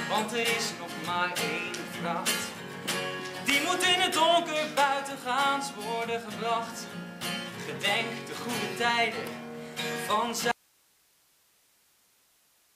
want er is nog maar één vracht moet in het donker buitengaans worden gebracht. Gedenk de goede tijden van